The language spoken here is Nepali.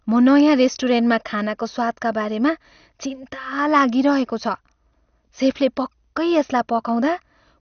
म नयाँ रेस्टुरेन्टमा खानाको स्वादका बारेमा चिन्ता लागिरहेको छ। सेफले पक्कै यसलाई पकाउँदा